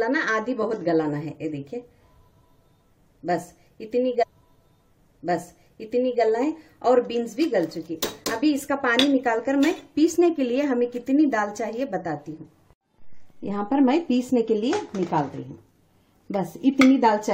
गलाना आधी बहुत गलाना है ये देखिए बस इतनी गलना है और बीन्स भी गल चुकी है अभी इसका पानी निकालकर मैं पीसने के लिए हमें कितनी दाल चाहिए बताती हूँ यहाँ पर मैं पीसने के लिए निकाल रही हूँ बस इतनी दाल